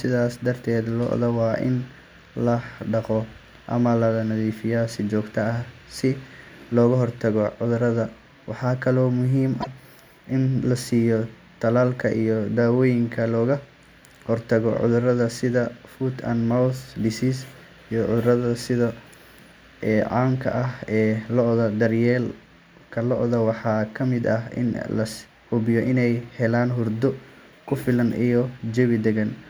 sidaas darteed lo’da waa in la dhaqo ama la nadiifiyaa si joogto ah si looga hortago cudurrada. Waxa kale oo muhiim in la siiyo tallaalka iyo daawooyinka looga hortago cudurada sida foot and mouth disease iyo cudurada kale ee caamka ah ee lo’da. Daryeelka lo’da waxaa ka mid ah in la hubiyo inay helaan hurdo ku filan iyo jawi dagan